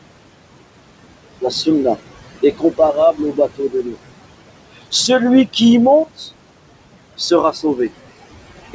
La sunna est comparable au bateau de Noé. Celui qui monte sera sauvé.